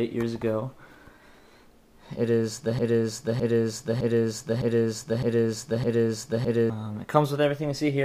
eight years ago. It is, the head Um, it comes with everything you see here